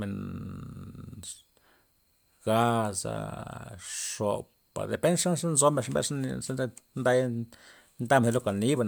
oz gaza, xopa depen ze xe- xe nzomen ze mbesna nzoy nday ndamen lo zi kaniba'na